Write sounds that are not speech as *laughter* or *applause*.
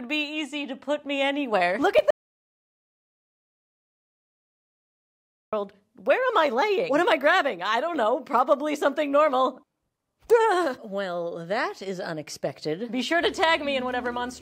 be easy to put me anywhere. Look at world? Where am I laying? What am I grabbing? I don't know. Probably something normal. Duh. *sighs* Well, that is unexpected. Be sure to tag me in whatever